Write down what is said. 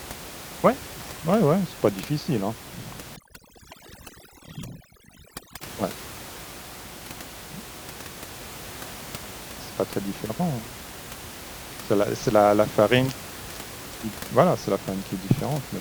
Ouais. ouais, ouais, c'est pas difficile, hein. Ouais. Ah, C'est pas très différent. hein. C'est la, c'est la, la farine qui, voilà, c'est la farine qui est différente, mais